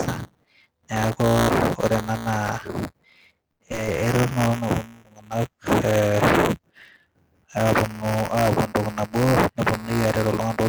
neaku ore ena ee kepuo naa ltunganak aaku entoki nabo